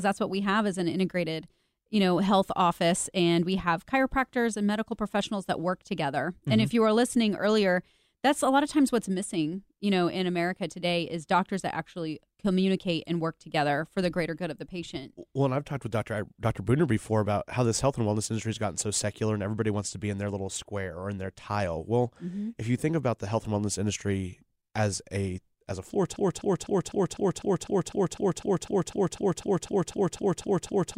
that's what we have as an integrated, you know, health office. And we have chiropractors and medical professionals that work together. Mm-hmm. And if you were listening earlier, that's a lot of times what's missing, you know, in America today is doctors that actually communicate and work together for the greater good of the patient. Well, and I've talked with Dr. I, Dr. Bruner before about how this health and wellness industry has gotten so secular and everybody wants to be in their little square or in their tile. Well, mm-hmm. if you think about the health and wellness industry as a as a floor